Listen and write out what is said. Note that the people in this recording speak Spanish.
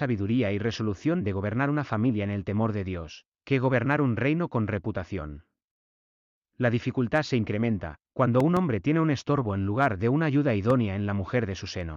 sabiduría y resolución de gobernar una familia en el temor de Dios, que gobernar un reino con reputación. La dificultad se incrementa, cuando un hombre tiene un estorbo en lugar de una ayuda idónea en la mujer de su seno.